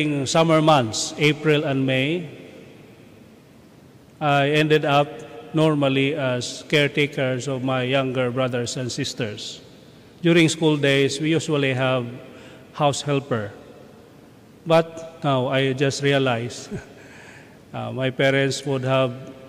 summer months, April and May, I ended up normally as caretakers of my younger brothers and sisters. During school days, we usually have house helper. But now I just realized uh, my parents would have